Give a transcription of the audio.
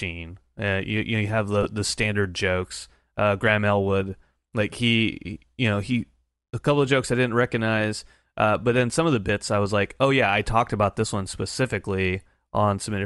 machine uh, you, you have the the standard jokes uh graham elwood like he, you know, he a couple of jokes I didn't recognize, uh, but then some of the bits I was like, oh yeah, I talked about this one specifically on submitted